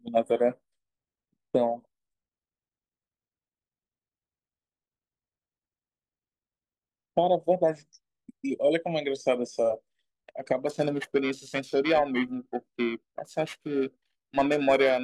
Nazaré. Então, cara, é verdade, e olha como é engraçado essa. acaba sendo uma experiência sensorial mesmo, porque assim, acho que uma memória, não